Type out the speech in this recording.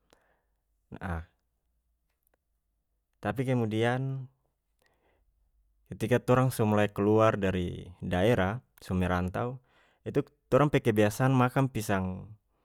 tapi kemudian ketika torang so mulai keluar dari daerah so merantau itu torang pe kebiasaan makang pisang